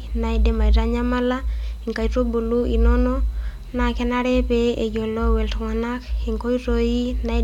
naidim aitanyamala nkaitubulu inonok naa kenare pee eyiolou iltunganak nkoitoi